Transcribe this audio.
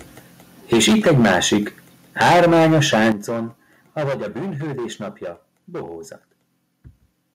És itt egy másik: Ármány a sáncon, avagy a bűnhődés napja, bohózat.